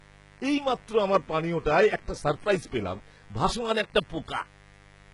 এইমাত্র আমার পানীয়টায় একটা সারপ্রাইজ পেলাম, ভাসমান একটা পোকা।